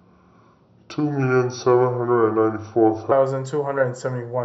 two million seven hundred and ninety four thousand two hundred and seventy one